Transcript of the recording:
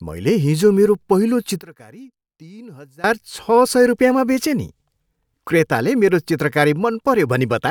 मैले हिजो मेरो पहिलो चित्रकारी तिन हजार छ सय रुपियाँमा बेचेँ नि। क्रेताले मेरो चित्रकारी मन पऱ्यो भनी बताए।